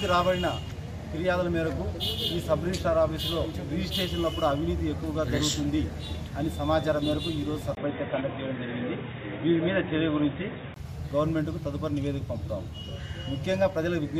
రాబడిన ఫిర్యాదుల మేరకు ఈ సబ్ రిజిస్టార్ ఆఫీసులో అప్పుడు అవినీతి ఎక్కువగా జరుగుతుంది అని సమాచారం మేరకు ఈరోజు సర్పంచ్ కండక్ట్ చేయడం జరిగింది వీరి మీద చర్య గురించి గవర్నమెంట్కు తదుపరి నివేదిక పంపుతాము ముఖ్యంగా ప్రజల విజ్ఞప్తి